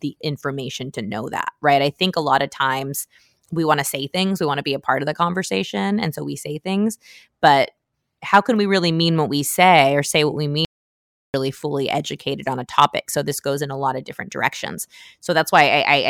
the information to know that right i think a lot of times we want to say things, we want to be a part of the conversation. And so we say things. But how can we really mean what we say or say what we mean really fully educated on a topic? So this goes in a lot of different directions. So that's why I, I,